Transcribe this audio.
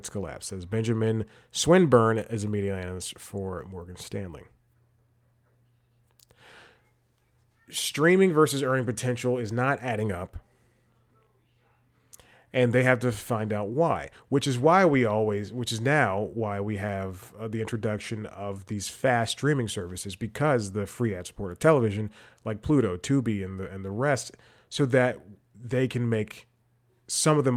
collapsed? Says Benjamin Swinburne, as a media analyst for Morgan Stanley. streaming versus earning potential is not adding up. And they have to find out why, which is why we always, which is now why we have uh, the introduction of these fast streaming services because the free ad supported television like Pluto, Tubi, and the, and the rest, so that they can make some of the